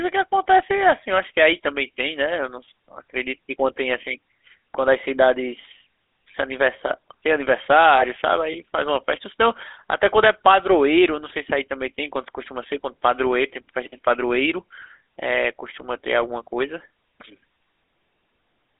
que acontece assim, eu acho que aí também tem, né? Eu não, não acredito que quando tem assim, quando as cidades se aniversa- tem aniversário, sabe? Aí faz uma festa. Ou Senão, até quando é padroeiro, não sei se aí também tem, quando costuma ser, quando padroeiro, tem festa de padroeiro, é, costuma ter alguma coisa.